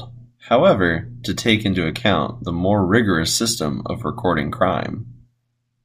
however, to take into account the more rigorous system for recording crime.